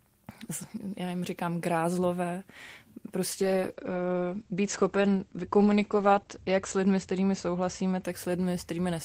já jim říkám grázlové, prostě uh, být schopen vykomunikovat jak s lidmi, s kterými souhlasíme, tak s lidmi, s kterými